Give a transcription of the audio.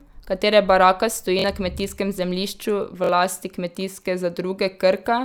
katere baraka stoji na kmetijskem zemljišču v lasti Kmetijske zadruge Krka,